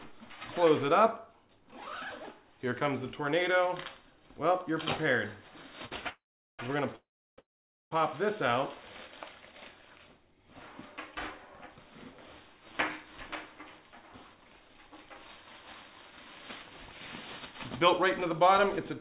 close it up. Here comes the tornado. Well, you're prepared. We're gonna pop this out built right into the bottom. It's